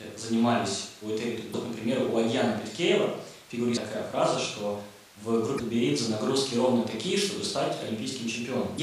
занимались у Этери Тутберидзе. Вот, например, у Адьяна Питкеева, фигуриста, такая фраза, что в группе Тутберидзе нагрузки ровно такие, чтобы стать олимпийским чемпионом.